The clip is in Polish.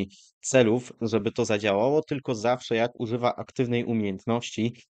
celów, żeby to zadziałało, tylko zawsze jak używa aktywnej umiejętności,